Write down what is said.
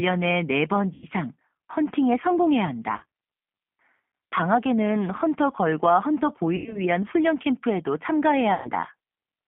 1년에 4번 이상 헌팅에 성공해야 한다. 방학에는 헌터 걸과 헌터 보이를 위한 훈련 캠프에도 참가해야 한다.